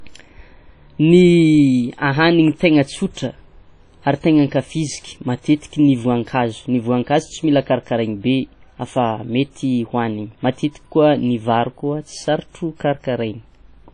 Ny ahanigny taigna tsotra ary taigna ankafiziky, matetiky ny voankazo. Ny voankazo tsy mila karakaraigny be afa mety hoanigny, matetiky koa ny vary koa tsy sarotro karakaraigny.